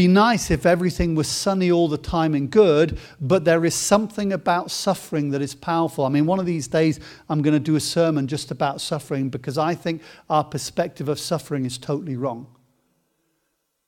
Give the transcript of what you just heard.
nice if everything was sunny all the time and good, but there is something about suffering that is powerful. I mean, one of these days I'm going to do a sermon just about suffering because I think our perspective of suffering is totally wrong.